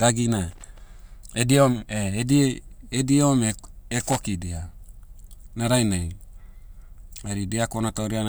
dagi na, ediom- edi- ediom ehk- kokidia. Na dainai, hari diakono taudia